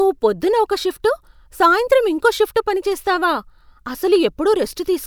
నువ్వు పొద్దున్న ఒక షిఫ్ట్, సాయంత్రం ఇంకో షిఫ్ట్ పనిచేస్తావా? అసలు ఎప్పుడూ రెస్ట్